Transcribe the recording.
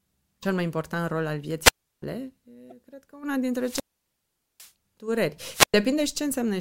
cel mai important rol al vieții tale, e, cred că una dintre dureri. depinde și ce înseamnă